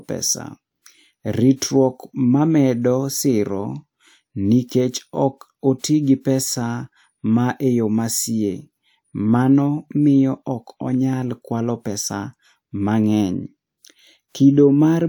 pesa .Ritruok ma amedo siro nikech ok oti gi pesa e ma yo sie, mano miyo ok onyal kwalo pesa mang'eny. Kido mar